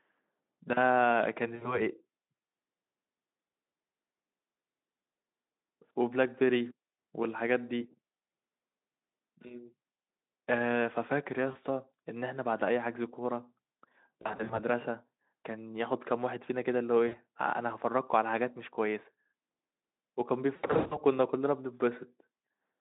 ده كان ايه وبلاك بيري والحاجات دي مم. آه ففاكر يا اسطى ان احنا بعد اي حجز كوره بعد المدرسه كان ياخد كام واحد فينا كده اللي هو ايه آه، انا هفرجكوا على حاجات مش كويسه وكان بيفرجنا وكنا كلنا بنتبسط